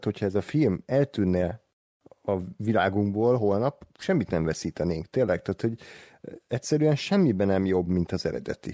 hogyha ez a film eltűnne a világunkból holnap, semmit nem veszítenénk, tényleg. Tehát, hogy eh, egyszerűen semmiben nem jobb, mint az eredeti.